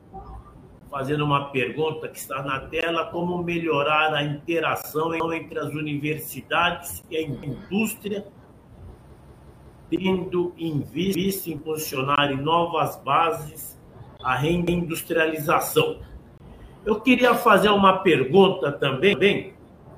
fazendo uma pergunta que está na tela: como melhorar a interação entre as universidades e a indústria, tendo em vista impulsionar em novas bases a reindustrialização? Eu queria fazer uma pergunta também,